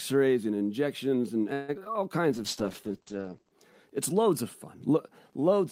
rays and injections and all kinds of stuff that it's loads of fun, lo- loads